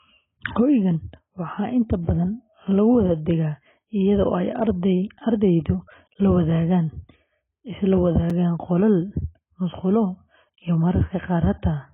Hoygaan waxaa inta badan lagu wada degaa iyadoo ay ardaydu la wadaagaan qolal, musqulo, iyo mararka qaar